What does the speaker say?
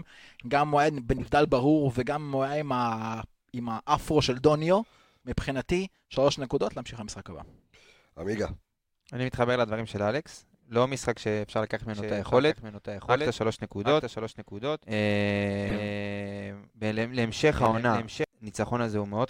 גם הוא היה בנבדל ברור, וגם הוא היה עם, ה... עם האפרו של דוניו, מבחינתי, שלוש נקודות, להמשיך למשחק הבא. אמיגה. אני מתחבר לדברים של אלכס. לא משחק שאפשר לקחת ממנו את היכולת, רק את השלוש נקודות. אה, להמשך העונה, הניצחון הזה הוא מאוד